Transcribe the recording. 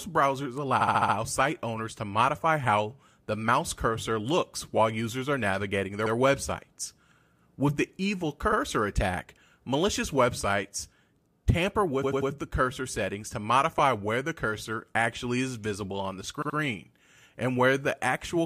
browsers allow site owners to modify how the mouse cursor looks while users are navigating their websites. With the evil cursor attack, malicious websites tamper with the cursor settings to modify where the cursor actually is visible on the screen and where the actual